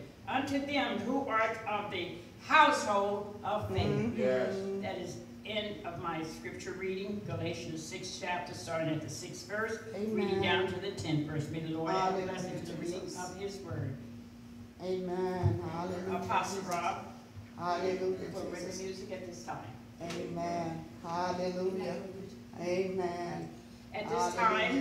men. unto them who are of the household of faith. Mm -hmm. Yes. That is end of my scripture reading, Galatians 6 chapter, starting at the 6th verse, Amen. reading down to the 10th verse. May the Lord Hallelujah. add blessing to the reading of his word. Amen. Hallelujah. Apostle Rob. Hallelujah. For the music at this time. Amen. Hallelujah. Amen. At this Hallelujah.